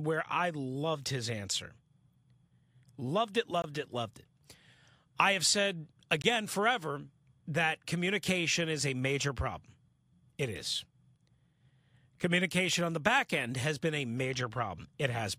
where I loved his answer. Loved it, loved it, loved it. I have said again forever that communication is a major problem. It is. Communication on the back end has been a major problem. It has